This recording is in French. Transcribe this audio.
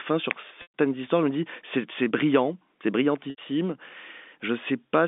faim sur certaines histoires. Je me dis c'est brillant, c'est brillantissime je ne sais pas